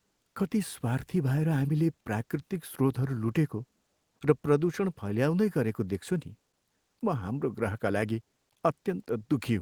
कति स्वार्थी भएर हामीले प्राकृतिक स्रोतहरू लुटेको र प्रदूषण फैलाउँदै गरेको देख्छु नि म हाम्रो ग्रहका लागि अत्यन्त दुःखी